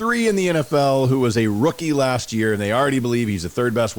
three in the NFL, who was a rookie last year, and they already believe he's the third best